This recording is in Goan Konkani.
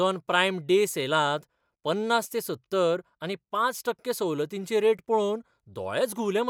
प्रायम डे सेलांत पन्नास ते सत्तर आनी पांच टक्के सवलतींचे रेट पळोवन दोळेच घुंवले